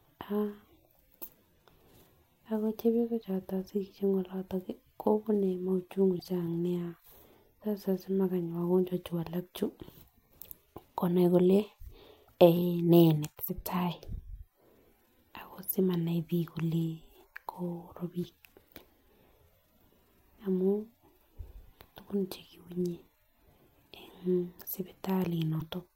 ak akot cheoyosok chotok sikishek en olotok kii kobune mauchungu chechang nia sasa samakany wakonjwa chuu alak chuu konai kole eh nee netesetai ako simanai bik kole korobik amun tukun chekiwunye en sipitalit noton.